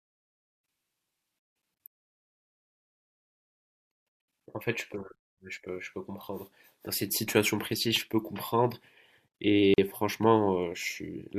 En fait, je peux, ouais, je peux, je peux comprendre. Dans cette situation précise, je peux comprendre. Et franchement, euh, je suis,